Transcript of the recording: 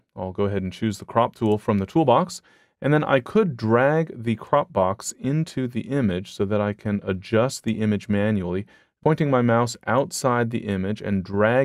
I'll go ahead and choose the crop tool from the toolbox, and then I could drag the crop box into the image so that I can adjust the image manually, pointing my mouse outside the image and dragging